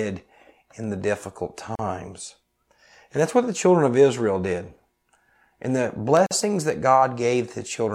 did in the difficult times. And that's what the children of Israel did. And the blessings that God gave the children